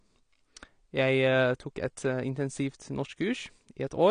Jeg tok et intensivt norskkurs i et år.